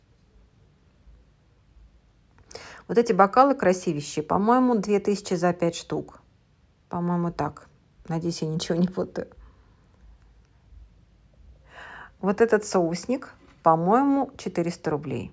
Вот эти бокалы красивищие. По-моему, 2000 за 5 штук. По-моему, так. Надеюсь, я ничего не путаю. Вот этот соусник, по-моему, 400 рублей.